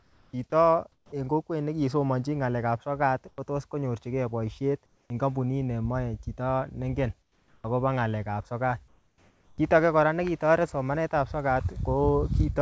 Chito en kokwet ne kisomanchi ng'alekap sokat, kotos konyorchikei boisiet en kampunit nemache chito neingen akobo ng'alek ap sokat. Kit age kora ne kitoret somanetap ap sokat, ko kitoret